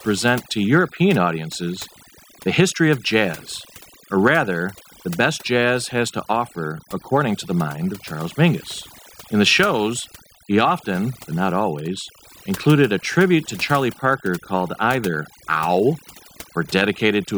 present to European audiences the history of jazz, or rather, the best jazz has to offer according to the mind of Charles Mingus. In the shows, he often, but not always, included a tribute to Charlie Parker called either Ow, or Dedicated to